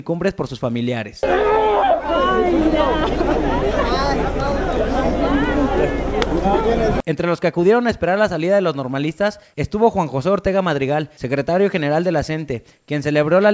Cumbres por sus familiares. Entre los que acudieron a esperar la salida de los normalistas estuvo Juan José Ortega Madrigal, secretario general de la CENTE, quien celebró la